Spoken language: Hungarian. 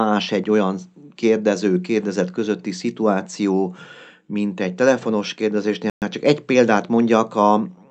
más egy olyan kérdező, kérdezett közötti szituáció, mint egy telefonos kérdezésnél. Hát csak egy példát mondjak, a,